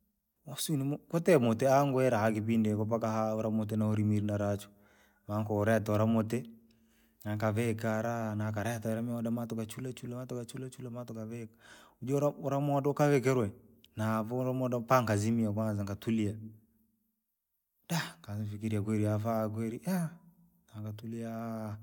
sijui nanii kwatee muti angwira haa kipindi hiko haa mpaka ure muti narimire na rachwe. Maanikaureta ure muti, nanikavika lara na kareta ire mioda maa tukachulechule ma- tukachulechule maa tukavika, ujue ura ura moda ukavikirwe, na novaa ure moda mpaka nikazima kwanza nikatulia, daah! Nikaanza fikiria kweri afaa kweri nakatulia!